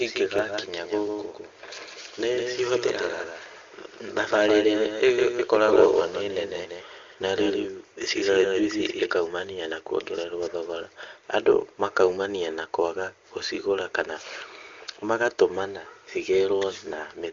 cingĩgakinya gũkũ nĩ cihũthĩraga , thabarĩ ĩrĩa ĩkoragwo ho nĩ nene, na rĩu njuici ĩkaumania kwongererwo thogora, andũ makaumania na kwaga gũcigũra kana magatũmana ĩgĩrwo na